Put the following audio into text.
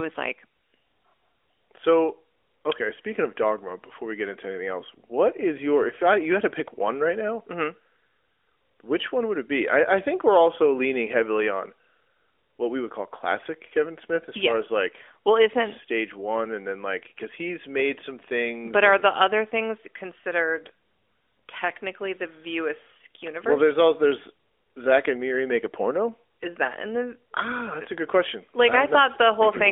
was like so Okay, speaking of dogma, before we get into anything else, what is your if I, you had to pick one right now? Mm-hmm. Which one would it be? I, I, think we're also leaning heavily on what we would call classic Kevin Smith, as yeah. far as like well, isn't stage one, and then like because he's made some things. But and, are the other things considered technically the View universe? Well, there's also there's Zach and Miri make a porno. Is that in the? Ah, that's a good question. Like I, I thought the whole thing